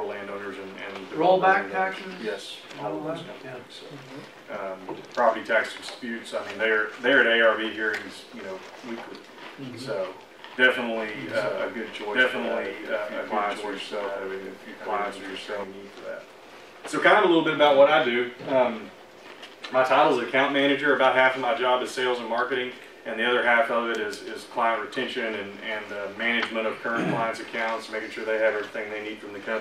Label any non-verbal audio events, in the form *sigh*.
landowners and, and Rollback taxes? Yes. all of that Yeah. So, mm-hmm. um, property tax disputes. I mean, they're they're at ARB hearings, you know, weekly. Mm -hmm. So definitely a good choice for that if, if your clients or yourself have any have any interest or any need for that. So kind of a little bit about what I do. Um, my title is account manager. About half of my job is sales and marketing, and the other half of it is, is client retention and, and uh, management of current *clears throat* clients' accounts, making sure they have everything they need from the company.